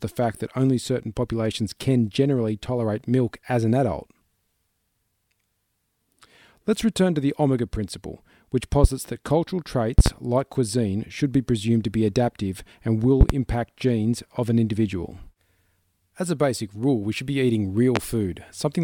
the fact that only certain populations can generally tolerate milk as an adult. Let's return to the omega principle, which posits that cultural traits, like cuisine, should be presumed to be adaptive and will impact genes of an individual. As a basic rule, we should be eating real food, something